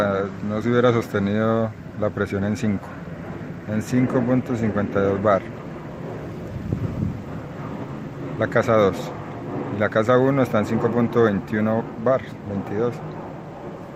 sea, no se hubiera sostenido la presión en 5, en 5.52 bar. La casa 2 y la casa 1 está en 5.21 bar, 22.